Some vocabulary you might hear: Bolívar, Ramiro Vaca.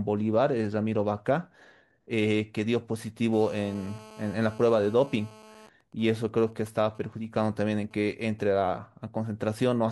Bolívar, es Ramiro Vaca, eh, que dio positivo en, en- en la prueba de doping. Y eso creo que está perjudicando también en que entre a, a concentración, ¿no?